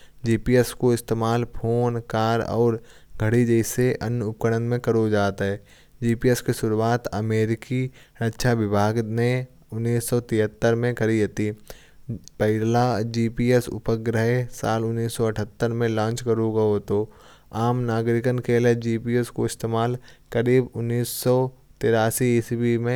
जीपीएस का इस्तेमाल phone, car, और घड़ी जैसे अन्य उपकरणों में किया जाता है। जीपीएस की शुरुआत अमेरिकन डिफेंस डिपार्टमेंट ने उन्नीस सौ तिहत्तर में की थी। पहला जीपीएस उपग्रह साल उन्नीस सौ अठत्तर में लॉन्च किया गया था। और आम नागरिक के लिए जीपीएस का इस्तेमाल करीब उन्नीस सौ तिरासी में